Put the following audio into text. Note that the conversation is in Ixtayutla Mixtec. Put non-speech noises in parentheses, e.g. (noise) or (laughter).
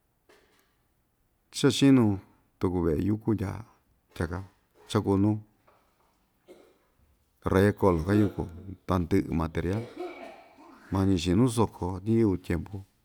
cha ichinu tuku ve'e yúku ndya tyaka cha kuu nuu raya ko'lo kayuku tandɨ'ɨ material (noise) mañi chi'in nusoko ñiyɨvɨ tyempu